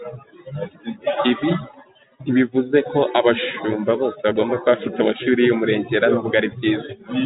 Ibi ntibivuze ko abashumba bose bagomba kuba bafite amashuri y’umurengera nubwo ari byiza.